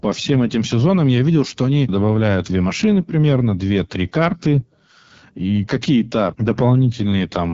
По всем этим сезонам я видел, что они добавляют две машины примерно, две-три карты и какие-то дополнительные там